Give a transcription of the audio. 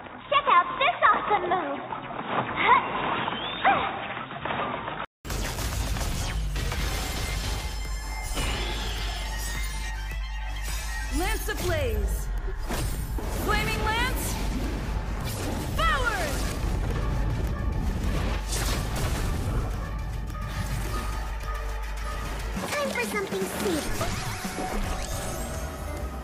ablaze! Flaming Lance, forward! Time for something sweet.